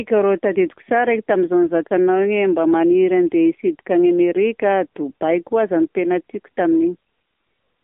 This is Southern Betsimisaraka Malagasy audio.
Aika rô tadidiko tsara iny tamin'izaho nizaka anao iny hoe mba maniry hitsidika an'i Amerika aho Doubai koa aza tena tiako tamin'iny.